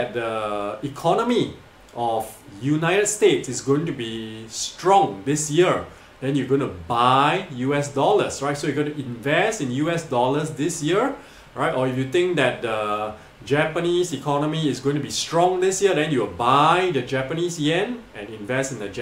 that the economy of United States is going to be strong this year, then you're going to buy US dollars, right? So you're going to invest in US dollars this year, right? Or if you think that the Japanese economy is going to be strong this year, then you'll buy the Japanese yen and invest in the